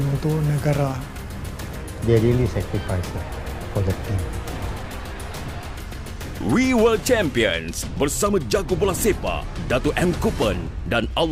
untuk negara. Dia really sacrifice lah, for the team. We World Champions bersama jago bola sepak Datuk M Kupen dan